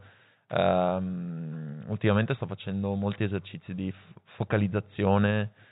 Um, ultimamente sto facendo molti esercizi di f- focalizzazione